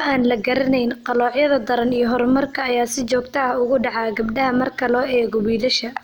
aan la garanayn, qaloocyada daran iyo horumarka ayaa si joogto ah ugu dhaca gabdhaha marka loo eego wiilasha.